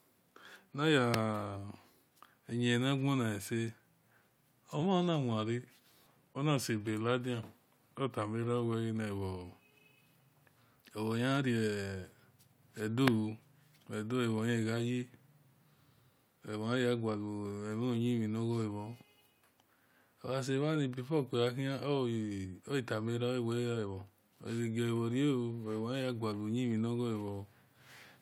Naya ijie nu gbona ese omhan na wanre ona sebe na dian otume ra owe olebha yan gha re-edo oo edo ole bho yaghi gha ye olebhor yan ya gualiu yin mhin nor gho-le bho before okue gha-khian